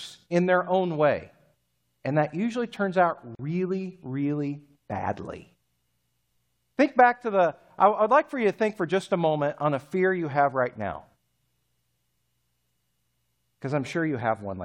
in their own way, and that usually turns out really, really badly. Think back to the, I, I'd like for you to think for just a moment on a fear you have right now. Because I'm sure you have one